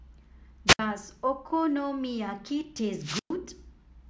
does Okonomiyaki taste good